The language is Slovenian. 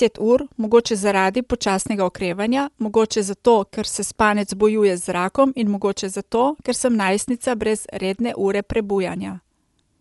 deset ur, mogoče zaradi počasnega okrevanja, mogoče zato, ker se spanec bojuje z rakom, in mogoče zato, ker sem najstnica brez redne ure prebujanja.